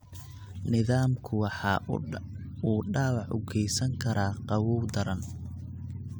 Nidaamku waxa uu dhaawac u geysan karaa qabow daran.